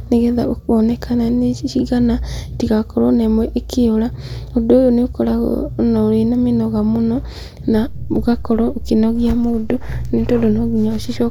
nĩgetha ũkona kana nĩ cigana, itigakorwo ona ĩmwe ikĩũra, ũndũ ũyũ nĩ ũkoragwo ona wĩna mĩnoga mũno, na ũgakorwo ũkĩnogia mũndũ, nĩ tondũ no nginya